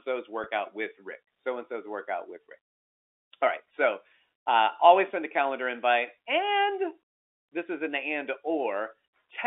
so's workout with Rick, so and so's workout with Rick. All right. So uh, always send a calendar invite. And this is an and or